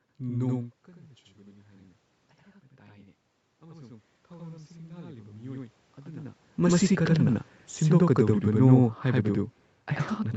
ꯅꯣꯡ ꯀꯟꯅ ꯆꯨꯒꯅꯤ ꯍꯥꯏꯅ ꯑꯩꯍꯥꯛꯅ ꯇꯥꯏꯅꯦ ꯑꯃꯁꯨꯡ ꯊꯧꯔꯝ ꯁꯤꯟ-ꯂꯥꯡꯂꯤꯕ ꯃꯤꯑꯣꯏ ꯑꯗꯨꯅ ꯃꯁꯤ ꯀꯔꯝꯅ ꯁꯤꯟꯗꯣꯛꯀꯗꯧꯔꯤꯕꯅꯣ ꯍꯥꯏꯕꯗꯨ ꯑꯩꯍꯛꯅ